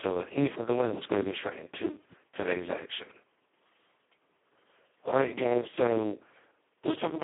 So, without any further delay, let's go to get straight into today's action. All right, guys, so let's talk